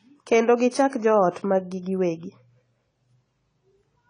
Kendo gichak joot mag-gi giwegi,